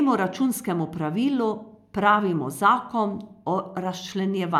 Temu računskemu pravilu pravimo zakon o razčlenjevanju.